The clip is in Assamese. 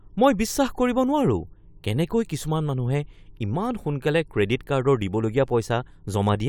মই বিশ্বাস কৰিব নোৱাৰো কেনেকৈ কিছুমান মানুহে ইমান সোনকালে ক্ৰেডিট কাৰ্ডৰ দিবলগীয়া পইচা জমা